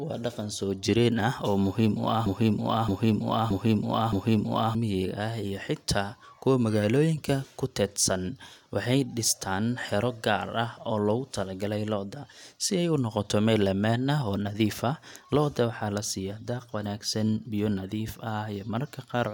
wa daqan sojiren ah oo muxiim u ah miqa ah iyo xita kuwa maqaloyinka kutetsan, waxay distan xiro gaar ah oo logutalagalay looda, si ay u nogoto mel amaan ah oo nadif ah, loodu waxa lasiya daaq wanagsan, biyo nadiif ah, mararka qaar